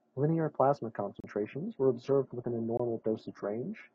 Linear plasma concentrations were observed within a normal dosage range